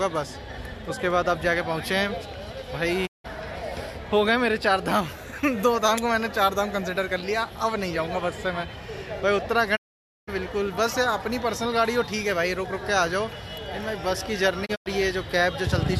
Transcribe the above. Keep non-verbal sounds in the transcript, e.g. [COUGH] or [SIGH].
बस उसके बाद आप जाके पहुँचे हैं भाई हो गए मेरे चार धाम [LAUGHS] दो धाम को मैंने चार धाम कंसिडर कर लिया अब नहीं जाऊँगा बस से मैं भाई उत्तराखंड बिल्कुल बस से अपनी पर्सनल गाड़ी हो ठीक है भाई रुक रुक के आ जाओ लेकिन भाई बस की जर्नी और ये जो कैब जो चलती